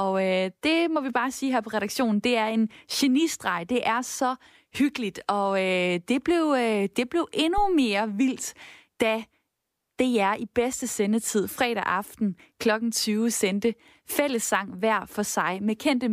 og øh, det må vi bare sige her på redaktionen, det er en genistreg, det er så hyggeligt, og øh, det, blev, øh, det blev endnu mere vildt, da det er i bedste sendetid fredag aften kl. 20 sendte fællessang hver for sig med kendte